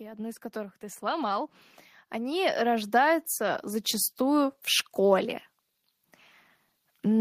одну из которых ты сломал, они рождаются зачастую в школе. Да,